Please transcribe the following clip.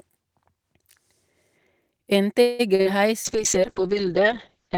En tigerhai spiser på bildet